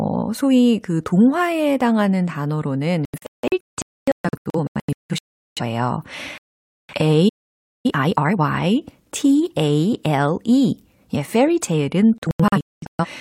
어, 소위 그 동화에 해당하는 단어로는 fairy tale이라고도 많이 들어보셨을 거예요. A I R Y T A L E 예, fairy tale은 동화이고요.